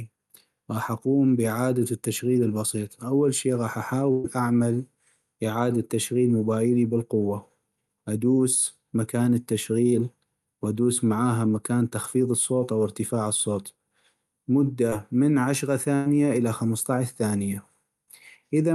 ، غاح اقوم بإعادة التشغيل البسيط أول شي غاح احاول اعمل إعادة تشغيل موبايلي بالقوة ادوس مكان التشغيل وادوس معاها مكان تخفيض الصوت أو ارتفاع الصوت مدة من عشغا ثانية إلى خمسطعش ثانية اذا